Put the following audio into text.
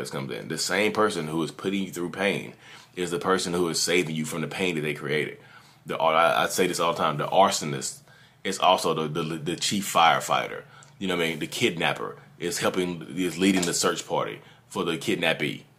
comes in. The same person who is putting you through pain is the person who is saving you from the pain that they created. The I, I say this all the time. The arsonist is also the, the the chief firefighter. You know what I mean? The kidnapper is helping is leading the search party for the kidnappee.